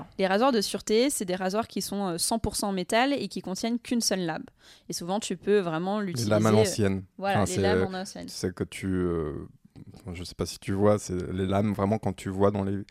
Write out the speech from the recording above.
les rasoirs de sûreté, c'est des rasoirs qui sont 100% euh, métal et qui contiennent qu'une seule lame. Et souvent, tu peux vraiment l'utiliser. Les lames à l'ancienne. Voilà, en ancienne. C'est que tu je ne sais pas si tu vois, c'est les lames, vraiment, quand tu vois dans les,